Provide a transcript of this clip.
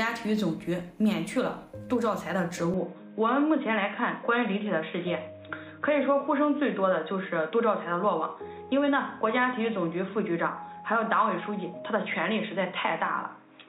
家体育总局免去了杜兆才的职务。我们目前来看，关于李铁的事件，可以说呼声最多的就是杜兆才的落网，因为呢，国家体育总局副局长还有党委书记，他的权力实在太大了。